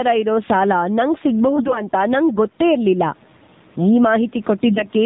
ಇರೋ ಸಾಲ ನಂಗ್‌ ಸಿಗ್ಬಹುದು ಅಂತ ನಂಗೊತ್ತೇ ಇರ್ಲಿಲ್ಲ. ಈ ಮಾಹಿತಿ ಕೊಟ್ಟಿದ್ದಕ್ಕೆ